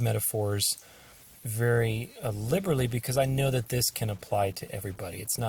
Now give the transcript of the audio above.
metaphors, very uh, liberally because I know that this can apply to everybody. It's not